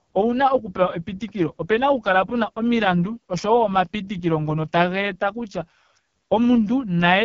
ouna oku pewa epitikiliko. Opena oku kala pena omilandu oshowo omapitiliko ngoka tageeta kutya omuntu naye